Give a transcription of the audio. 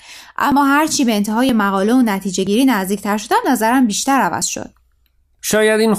اما هرچی به انتهای مقاله و نتیجه گیری نزدیکتر شدم نظرم بیشتر عوض شد. شاید این